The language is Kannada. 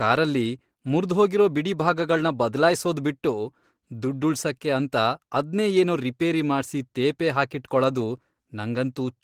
ಕಾರಲ್ಲಿ ಮುರ್ದ್ಹೋಗಿರೋ ಬಿಡಿಭಾಗಗಳ್ನ ಬದ್ಲಾಯ್ಸೋದ್ ಬಿಟ್ಟು ದುಡ್ಡ್ ಉಳ್ಸಕ್ಕೆ ಅಂತ ಅದ್ನೇ ಏನೋ ರಿಪೇರಿ ಮಾಡ್ಸಿ ತೇಪೆ ಹಾಕಿಟ್ಕೊಳದು ನಂಗಂತೂ